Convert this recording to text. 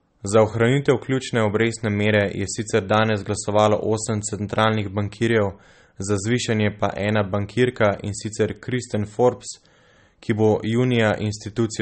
Za ohranitev ključne obrestne mere je sicer danes glasovalo osem centralnih bankirjev, za zvišanje pa ena bankirka, in sicer Kristin Forbes, ki bo junija institucijo